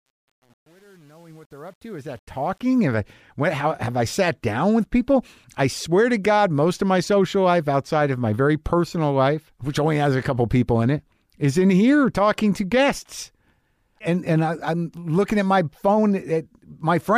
on t- on Twitter, knowing what they're up to, is that talking? Have I when, how, have I sat down with people? I swear to God, most of my social life outside of my very personal life, which only has a couple people in it, is in here talking to guests. And and I, I'm looking at my phone at my